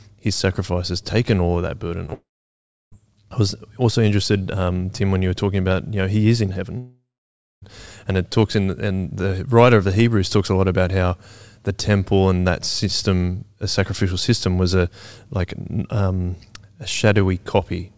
His sacrifice has taken all of that burden I was also interested, um, Tim, when you were talking about you know He is in heaven, and it talks in and the writer of the Hebrews talks a lot about how the temple and that system, a sacrificial system, was a like um, a shadowy copy,